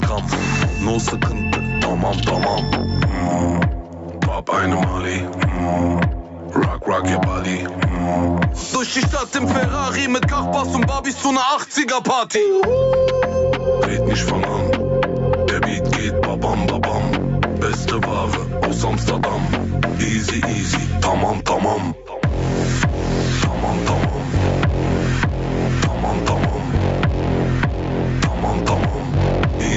Gramm. No Sekunde, tamam, tamam. Mm. Pop eine Mali. Mm. Rock, rock your body. Mm. Durch die Stadt im Ferrari mit Kachbass und Barbies zu einer 80er-Party.